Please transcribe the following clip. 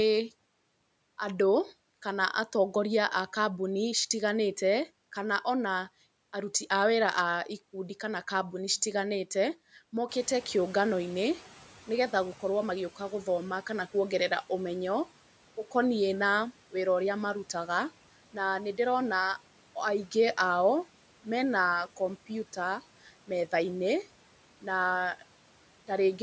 andũ kana atongoria a kambuni citiganĩte ,kana ona aruti a wĩra a ikundi kana a kambuni citiganĩte, mokĩte kĩũngano-inĩ nĩgetha gũkorwo magĩũka gũthoma kana kuongerera ũmenyo ũkoniĩ na wĩra ũrĩa marutaga, na nĩ ndĩrona aingĩ ao mena kompyuta metha-inĩ, na ta rĩngĩ